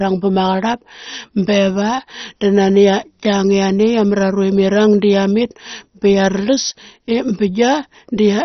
ba ma qarlap. Beva da nani qia kiang yiani qiamara ruvimirang da qiamit ba qia rarlas ip bigia da